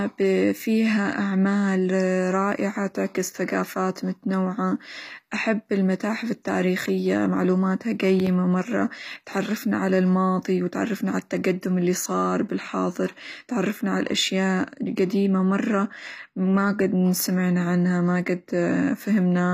-ب- فيها أعمال رائعة تعكس ثقافات متنوعة، أحب المتاحف التاريخية معلوماتها قيمة مرة، تعرفنا على الماضي، وتعرفنا على التقدم اللي صار بالحاظر، تعرفنا على الأشياء القديمة مرة، ما قد سمعنا عنها ما قد فهمناها.